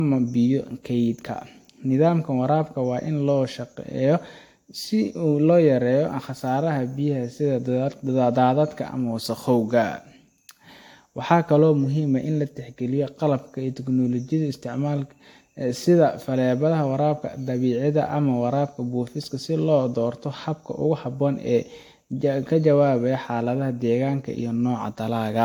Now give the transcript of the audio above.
biyo kaydka. Nidaamka waraabka waa in loo qorsheeyaa si uu u yareeyo khasaaraha biyaha sida daadadka ama wasakhowga. Waxaa kaloo muhiim ah in la tixgeliyo qalabka iyo tiknoolajiyada la isticmaalayo, sida faleebaha, waraabka dhibcaha, ama waraabka buufiska, si loo doorto habka ugu habboon ee ka jawaabaya xaaladaha deegaanka iyo nooca dalagga.